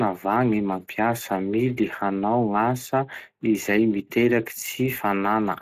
va gny mampiasa mily hanao gn'asa izay miteraky tsy fanana